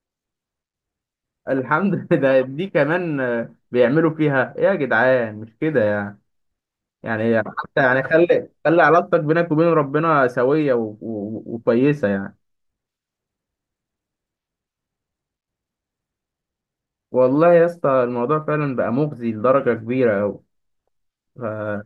الحمد لله دي كمان آه، بيعملوا فيها ايه يا جدعان مش كده يعني حتى يعني خلي خلي علاقتك بينك وبين ربنا سوية و... و... وكويسة يعني والله يا اسطى الموضوع فعلا بقى مخزي لدرجة كبيرة أوي ف...